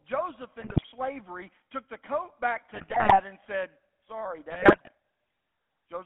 Joseph into slavery, took the coat back to dad, and said, Sorry, dad,